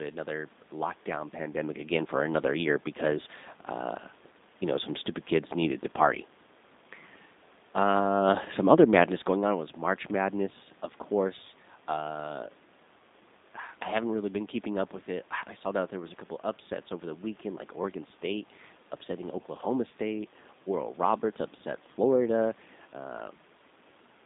another lockdown pandemic again for another year because uh, you know some stupid kids needed to party. Uh, some other madness going on was March Madness, of course. Uh, I haven't really been keeping up with it. I saw that there was a couple upsets over the weekend, like Oregon State upsetting Oklahoma State, Oral Roberts upset Florida. Um,